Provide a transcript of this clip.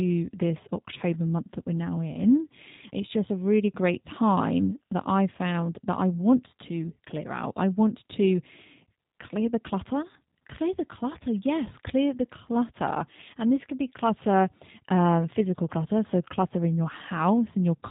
this October month that we're now in, it's just a really great time that I found that I want to clear out. I want to clear the clutter clear the clutter. Yes, clear the clutter. And this could be clutter, uh, physical clutter. So, clutter in your house, in your